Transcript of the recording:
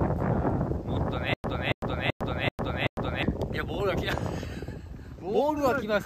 もっとねいやボールが来ますボールは来ます